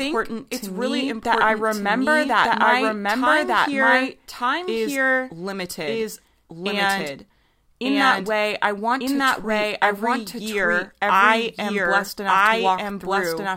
think it's really important to me that I remember that my time here is limited. And in that way, I want to treat every year I am blessed enough